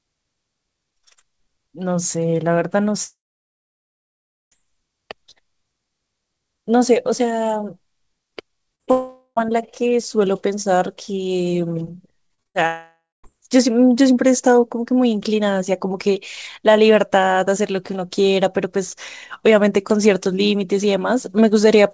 no sé, la verdad no sé. no sé, o sea, por en la que suelo pensar que, mm, o sea, yo, siem- yo siempre he estado como que muy inclinada hacia como que la libertad de hacer lo que uno quiera, pero pues obviamente con ciertos límites y demás, me gustaría